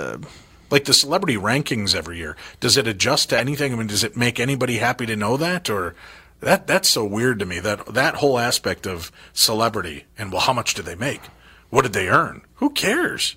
Uh, like the celebrity rankings every year, does it adjust to anything? I mean, does it make anybody happy to know that or? That that's so weird to me. That that whole aspect of celebrity and well, how much do they make? What did they earn? Who cares?